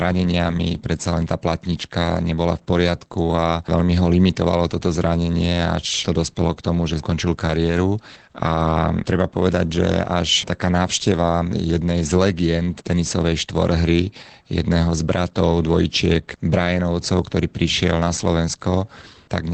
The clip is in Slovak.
zraneniami, predsa len tá platnička nebola v poriadku a veľmi ho limitovalo toto zranenie, až to dospelo k tomu, že skončil kariéru a treba povedať, že až taká návšteva jednej z legend tenisovej štvorhry, jedného z bratov, dvojčiek Brianovcov, ktorý prišiel na Slovensko, tak